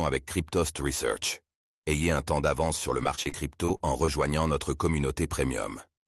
avec Cryptost Research. Ayez un temps d'avance sur le marché crypto en rejoignant notre communauté premium.